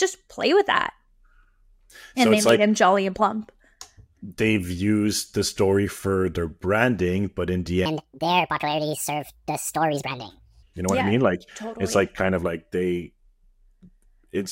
just play with that. And so they made like him jolly and plump. They've used the story for their branding, but in the end, their popularity served the story's branding. You know what yeah, I mean? Like totally. it's like kind of like they it's